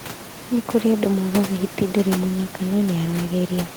Nĩ kũrĩ andũ moigaga, "Hiti ndarĩ mũnyaka, no nĩ arageria."